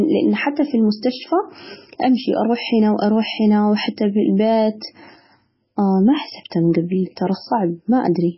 لأن حتى في المستشفى أمشي أروح هنا وأروح هنا، وحتى بالبيت ما حسبتها من جبل ترى صعب، ما أدري